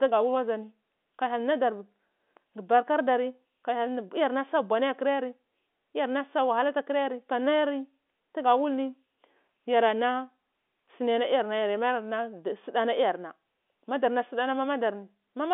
tuga wul tudor ni ka hyel nadari burkar dar ka hyel nadar iyarna sa bwani ata kura yar iyar na sa wahala ta kura yari hura yari tuga wul tidar yarana suni and duvir nhhi yar ana suda ana iyama madarnu sad oni mamadar